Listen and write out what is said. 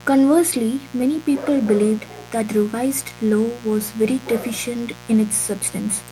Conversely, many people believed that the revised law was very deficient in its substance.